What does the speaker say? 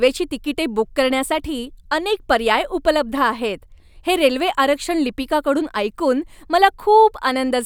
रेल्वेची तिकिटे बुक करण्यासाठी अनेक पर्याय उपलब्ध आहेत हे रेल्वे आरक्षण लिपिकाकडून ऐकून मला खूप आनंद